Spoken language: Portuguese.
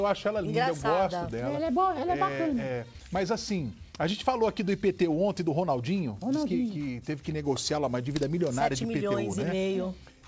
eu acho ela linda, Engraçada. eu gosto dela. Ela é boa, ela é, é, bacana. É, mas assim, a gente falou aqui do IPTU ontem, do Ronaldinho, Ronaldinho. Que, que, teve que negociar lá uma dívida milionária de IPTU, né? meio.